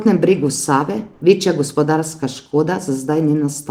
bregu Save večja gospodarska škoda za zdaj ni nastala.